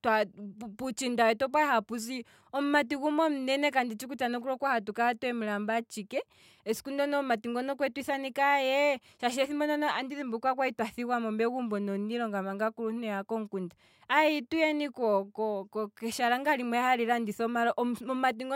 puutshinda okwali hapuzi omumati gumwe omunene, kandi tshi kutya okwali hatu kala twemu lamba tshike, esiku ndono omumati ngono okwetu ithana ike, shaashi andi dhimbulukwa ethimbo ndono kwali twa thigwamo megumbo nomu niilonga manga aakuluntu yaha komukunda, aaye itu heni keshala ngaa limwe hali landitha omalovu, omumati